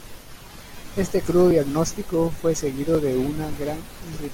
Este crudo diagnóstico fue seguido de una gran